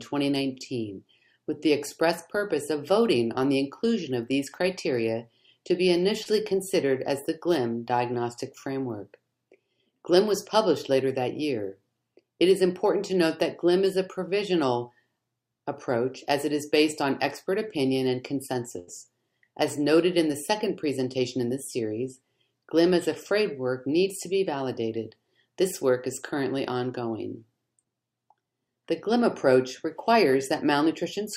2019 with the express purpose of voting on the inclusion of these criteria to be initially considered as the GLIM diagnostic framework. GLIM was published later that year. It is important to note that GLIM is a provisional approach as it is based on expert opinion and consensus. As noted in the second presentation in this series, GLIM as a framework needs to be validated. This work is currently ongoing. The GLIM approach requires that malnutrition